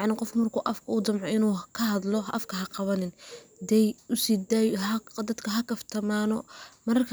gof udamco inu xadlo afka xaqawanin, dey usiday dadka xakaftamano, mararka